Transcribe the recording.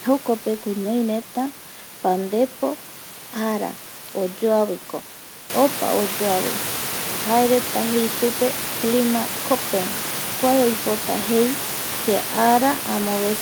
jokope guonoireta pandepo ara oyoaviko opa oyoavi jae jaereta jei supe cclima coper kua oipota jei ara amoveces